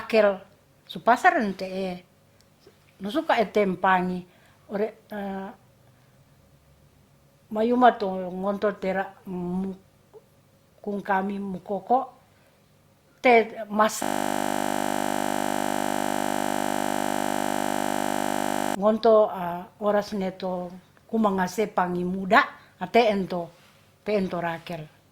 rakel su pasar ente'e nu sukae te'en pangi ore mayuma to ngonto tera mu kung kami mu koko te masang, gngonto oras ne to kumangase pangi muda ente'e to te'en to rakel